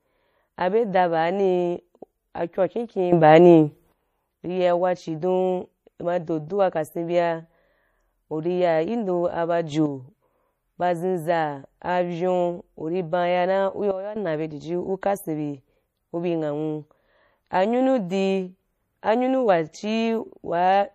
a bye da baní ah a kyon wa kínkín baní i ri ya wa chidon i ma do duwa ka sen bia u ri ya i ndo ba jo, ba zin za, avyou u ri bam ya na u ya na be ji ji u ka sen bí u bí nghan nwu anyunu di anyunu wa chi wa